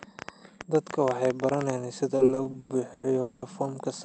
Dadku waxay baranayaan sida loo buuxiyo foomka